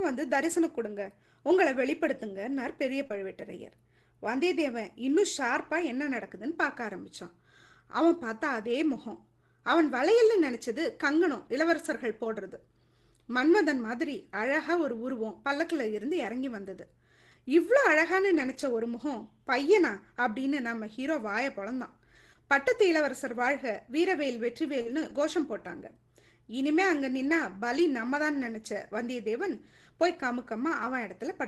வந்து தரிசனம் கொடுங்க உங்களை வெளிப்படுத்துங்கன்னார் பெரிய பழுவேட்டரையர் வந்தியத்தேவன் இன்னும் ஷார்ப்பாக என்ன நடக்குதுன்னு பார்க்க ஆரம்பித்தான் அவன் பார்த்தா அதே முகம் அவன் வளையல்னு நினச்சது கங்கணம் இளவரசர்கள் போடுறது மன்மதன் மாதிரி அழகாக ஒரு உருவம் பல்லக்கில் இருந்து இறங்கி வந்தது இவ்வளோ அழகான்னு நினச்ச ஒரு முகம் பையனா அப்படின்னு நம்ம ஹீரோ வாய பொழந்தான் பட்டத்து இளவரசர் வாழ்க வீரவேல் வெற்றிவேல்னு கோஷம் போட்டாங்க இனிமே அங்கே நின்னா பலி நம்ம தான் நினச்ச வந்தியத்தேவன் போய் காமுக்கம்மா அவன் இடத்துல